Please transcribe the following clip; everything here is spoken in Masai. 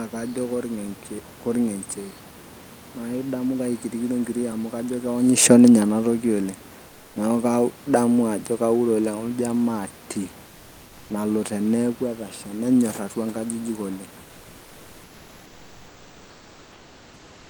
kajo orng'encheri naa kadamu kaipiripiro nkirri amu kajo keonyisho ninye enatoki oleng' neeku kadamu ajo ijio kaure oleng' amu kajo emaati nalo teneeku etasha nenyorr atua nkajijik oleng'.